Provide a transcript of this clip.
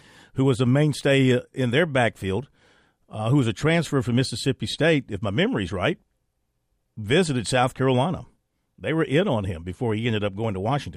who was a mainstay uh, in their backfield, uh, who was a transfer from Mississippi State, if my memory's right, visited South Carolina. They were in on him before he ended up going to Washington.